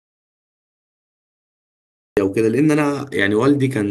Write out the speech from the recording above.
او كده لان انا يعني والدي كان